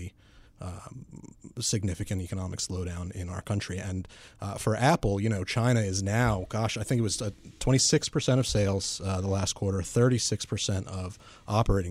um, significant economic slowdown in our country. And uh, for Apple, you know, China is now, gosh, I think it was 26% uh, of sales uh, the last quarter, 36% of operating